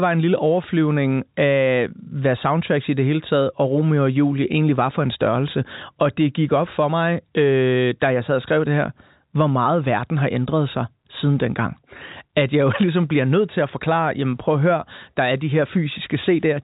var en lille overflyvning af, hvad soundtracks i det hele taget og Romeo og Julie egentlig var for en størrelse. Og det gik op for mig, øh, da jeg sad og skrev det her hvor meget verden har ændret sig siden dengang. At jeg jo ligesom bliver nødt til at forklare, jamen prøv at høre, der er de her fysiske CD'er,